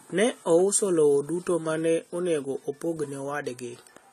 ne ouso lowo duto mane onego opog ni owadgi